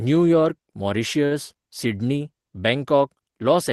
New York, Mauritius, Sydney, Bangkok, loss